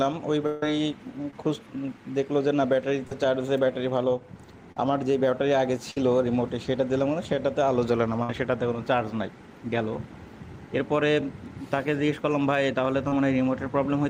ওই ব্যাটারি খুঁজ দেখলো যে না ব্যাটারিতে চার্জে ব্যাটারি ভালো আমার যে ব্যাটারি আগে ছিল রিমোটে সেটা দিলাম সেটাতে আলো জ্বলে না মানে সেটাতে কোনো চার্জ নাই গেল এরপরে তাকে জিজ্ঞেস করলাম ভাই তাহলে তো মনে হয় রিমোটের প্রবলেম